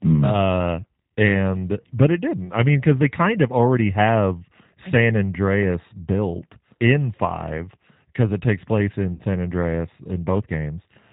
mm. uh, and but it didn't. I mean, because they kind of already have San Andreas built in five because it takes place in San Andreas in both games.